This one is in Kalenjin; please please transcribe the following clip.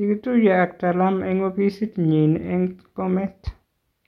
kikituye ak Talam eng ofisit nyin eng Bomet.